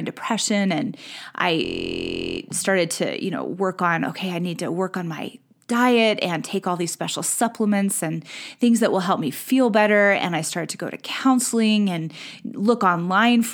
depression. And I started to, you know, work on, okay, I need to work on my diet and take all these special supplements and things that will help me feel better. And I started to go to counseling and look online